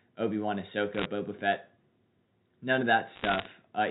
Obi Wan, Ahsoka, Boba Fett, none of that stuff. Uh,